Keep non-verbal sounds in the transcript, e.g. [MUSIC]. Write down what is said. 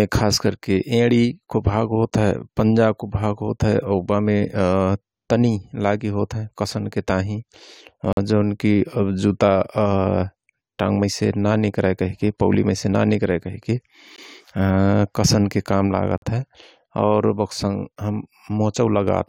खास करके एणीको भाग होत हय । पन्जाको भाग होत हय । औ बामे तनि लागि होत हय, कसन के ताहिँ जौनकि जुता [HESITATION] टाङ् मैसे ना निकरय कहिके पौलीमैसे ना निकरय कहिके, [HESITATION] कसनके काम लागत हय और बक सँग हम मोचउ लगात